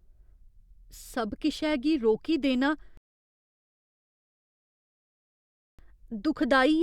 सब किशै गी रोकी देना दुखदाई